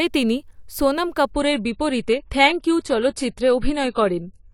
তিনি সোনম কাপুরের বিপরীতে ‘থ্যাঙ্ক ইউ’ চলচ্চিত্রে অভিনয় করেন।